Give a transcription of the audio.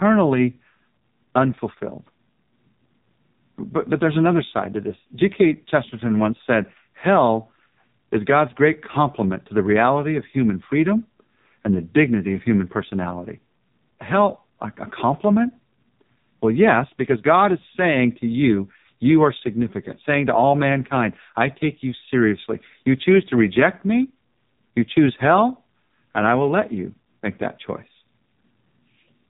eternally unfulfilled. But, but there's another side to this. G.K. Chesterton once said, Hell is God's great compliment to the reality of human freedom and the dignity of human personality. Hell, a compliment? Well, yes, because God is saying to you, you are significant, saying to all mankind, I take you seriously. You choose to reject me, you choose hell, and I will let you make that choice.